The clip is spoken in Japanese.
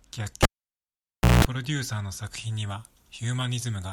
逆境プロデューサーの作品には、ヒューマニズムが